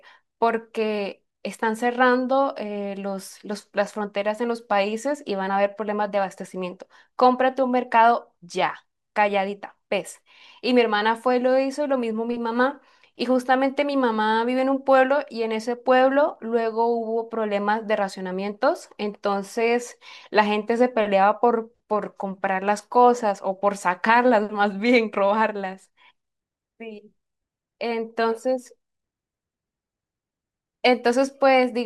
porque están cerrando eh, los, los- las fronteras en los países y van a haber problemas de abastecimiento. Cómprate un mercado ya, calladita, pez. Y mi hermana fue, lo hizo, y lo mismo mi mamá. Y justamente mi mamá vive en un pueblo y en ese pueblo luego hubo problemas de racionamientos, entonces la gente se peleaba por, por comprar las cosas o por sacarlas, más bien robarlas. Sí. Entonces, entonces pues